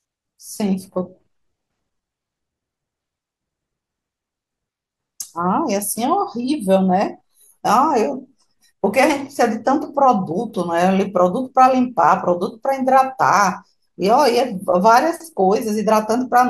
Sim, ficou Ah, e assim é horrível, né? Ah, eu... Porque a gente precisa de tanto produto, né? Ali, Produto para limpar, produto para hidratar. E olha, várias coisas, hidratante para